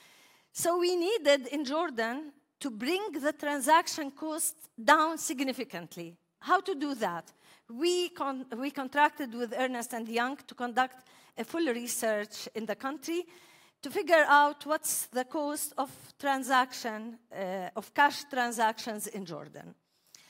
So we needed in Jordan to bring the transaction cost down significantly. How to do that? we, con we contracted with Ernst and Young to conduct a full research in the country to figure out what's the cost of transaction, uh, of cash transactions in Jordan.